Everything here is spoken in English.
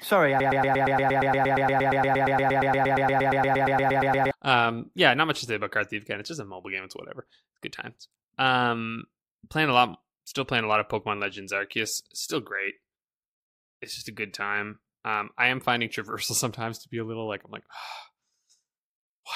Sorry, Um, yeah, not much to say about Card Thief again. It's just a mobile game. It's whatever. It's good times. Um, playing a lot, still playing a lot of Pokemon Legends Arceus. Still great. It's just a good time. Um, I am finding traversal sometimes to be a little like I'm like, ah, why